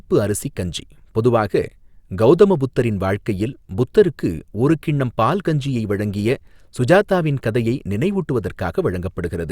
இனிப்பு அரிசி கஞ்சி பொதுவாக, கௌதம புத்தரின் வாழ்க்கையில், புத்தருக்கு ஒரு கிண்ணம் பால் கஞ்சியை வழங்கிய சுஜாதாவின் கதையை நினைவூட்டுவதற்காக வழங்கப்படுகிறது.